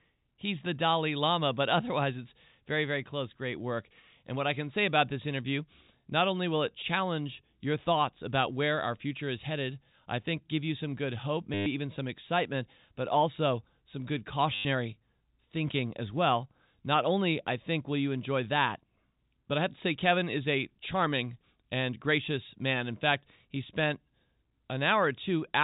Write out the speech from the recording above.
he's the Dalai Lama, but otherwise it's very, very close. Great work. And what I can say about this interview, not only will it challenge your thoughts about where our future is headed, I think give you some good hope, maybe even some excitement, but also some good cautionary thinking as well. Not only, I think, will you enjoy that, but I have to say, Kevin is a charming and gracious man. In fact, he spent an hour or two